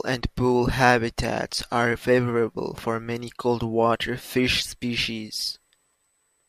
and pool habitats are favorable for many cold water fish species.